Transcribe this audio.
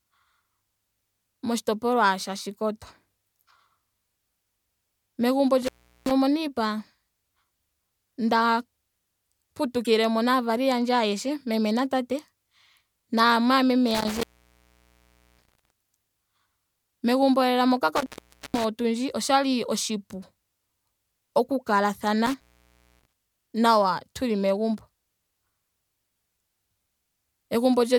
moshitopolwa sha oshikoto. Megumbo moniipa onda putukilemo naavali yandje ayehe meme na tate. naamwameme Megumbo moka otundji. oshali oshipu oku kalathana nawa tuli megumbo. Egumbo